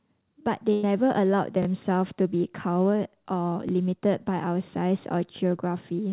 but they never allowed themselves to be cowed or limited by our size or geography